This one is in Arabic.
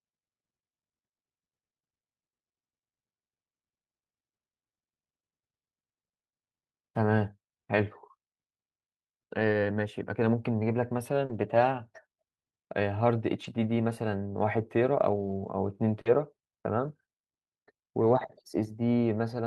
تمام حلو آه ماشي يبقى كده ممكن نجيب لك مثلا بتاع هارد اتش دي دي مثلا واحد تيرا او او اتنين تيرا تمام وواحد اس اس دي مثلا